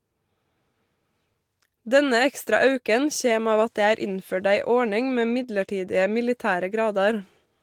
Denne ekstra auken kjem av at det er innførd ei ordning med midlertidige militære gradar.